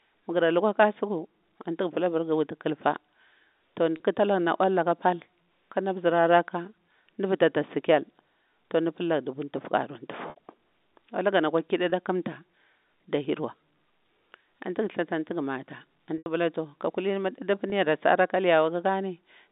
mah gara lukwa kabsiku ati gupala bar guwutu kalfa, toh ndi ƙutalaga na uwallaka pal, kah na brah rakah ka vatata skele tin nɗi palaga dubu kah aru ntufu, walaga kwa kiɗe ƙamta ɗa hirwa. Anti gu thlata anti gu matah, anti gupala toh kulini mah didipa yarusi hara kal yawa kukani